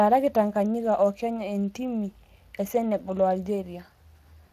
Etaaraki tanganyika o Kenya inttimi e Senegal o Algeria